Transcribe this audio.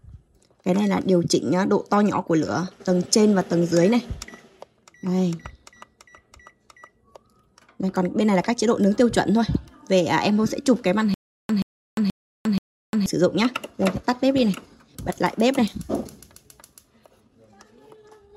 cái này là điều chỉnh à, độ to nhỏ của lửa tầng trên và tầng dưới này đây đây, còn bên này là các chế độ nướng tiêu chuẩn thôi Về à, em cũng sẽ chụp cái màn sử dụng nhá Rồi tắt bếp đi này Bật lại bếp này